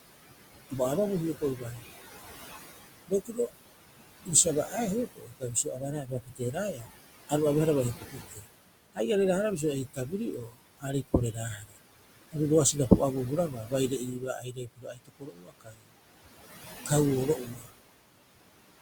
bo ababuu hioko'i bai. Boikiro, bisio aba'aeaa hioko'i kai bisio abara, bisio aba piteeraeaa, aru abeehara bai huku pitee. Ha iareraahara bisio ei tabiri'oo aarei poreraahara. Aru roasira pu'abu hurabaa baire iibaa airai piro aitokoro'oa kai kauooro'oa.